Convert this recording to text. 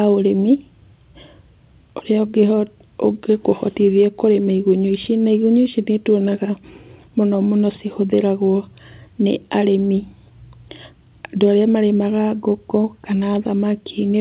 ũrĩmi, ũrĩa ũngĩkũhotithia kũrĩma igunyũ ici. Na igunyũ ici nĩtuonaga mũno mũno cihũthĩragwo nĩ arĩmi. Andũ arĩa marĩmaga ngũkũ kana thamaki